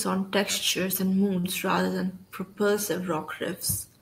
on textures and moods rather than propulsive rock riffs.